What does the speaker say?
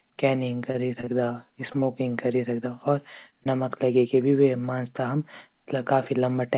म राख सकदा और हम मसाला लगे के भी ये टा सूखे सकदा